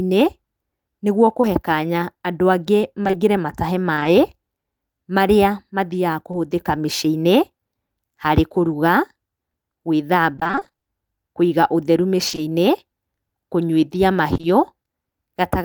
nĩguo kũhe kanya andũ angĩ maingĩre matahe maĩ, marĩa mathiaga kũhũthĩka mĩciĩ-inĩ, harĩ kũruga, gwĩthamba, kũiga ũtheru mĩciĩ-inĩ, kũnyuithia mahiũ,